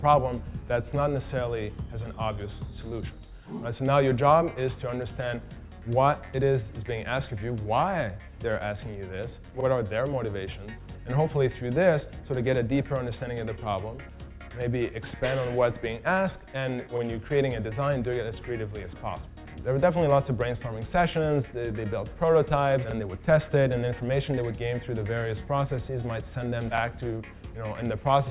problem that's not necessarily has an obvious solution. Right, so now your job is to understand what it is is being asked of you, why they're asking you this, what are their motivations, and hopefully through this, sort of get a deeper understanding of the problem, maybe expand on what's being asked, and when you're creating a design, do it as creatively as possible. There were definitely lots of brainstorming sessions, they, they built prototypes, and they would test it, and the information they would gain through the various processes might send them back to, you know, in the process